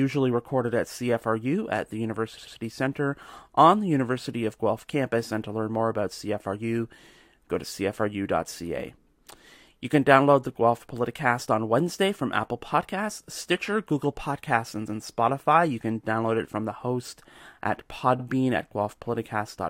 usually recorded at CFRU at the University Center on the University of Guelph campus, and to learn more about CFRU, go to cfru.ca. You can download the Guelph Politicast on Wednesday from Apple Podcasts, Stitcher, Google Podcasts, and Spotify. You can download it from the host at Podbean at